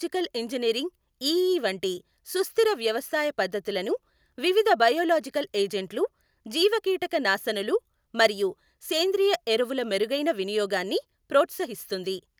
Engineering EE వంటి సుస్థిర వ్యవసాయ పద్ధతులను వివిధ బయోలాజికల్ ఏజెంట్లు, జీవకీటక నాశనులు మరియు సేంద్రియ ఎరువుల మెరుగైన వినియోగాన్ని ప్రోత్సహిస్తుంది.